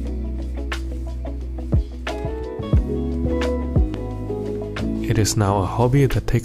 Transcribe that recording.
It is now a hobby that takes